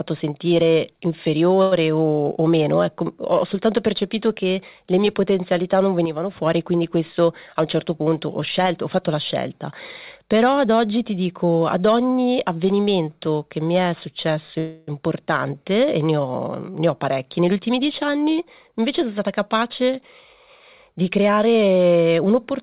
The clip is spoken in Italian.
fatto sentire inferiore o, o meno. Ecco, ho soltanto percepito che le mie potenzialità non venivano fuori, quindi questo a un certo punto ho scelto, ho fatto la scelta. Però ad oggi ti dico, ad ogni avvenimento che mi è successo importante, e ne ho, ne ho parecchi, negli ultimi dieci anni invece sono stata capace di creare un'opportunità